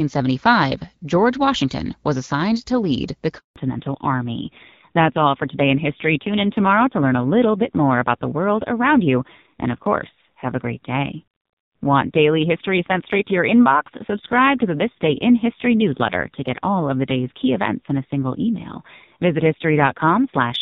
1775, George Washington was assigned to lead the Continental Army. That's all for today in history. Tune in tomorrow to learn a little bit more about the world around you, and of course, have a great day. Want daily history sent straight to your inbox? Subscribe to the This Day in History newsletter to get all of the day's key events in a single email. Visit